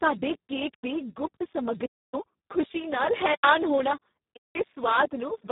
ਸਾਡੇ ਕੇਕ ਦੀ ਗੁਪਤ ਸਮੱਗਰੀ ਤੋਂ ਖੁਸ਼ੀ ਨਾਲ ਹੈਰਾਨ ਹੋਣਾ, ਸੁਆਦ ਨੂੰ